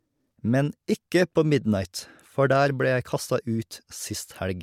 Men IKKE på Midnight, for der ble jeg kasta ut sist helg.